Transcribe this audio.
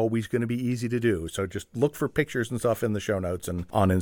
always going to be easy to do. So just look for pictures and stuff in the show notes and on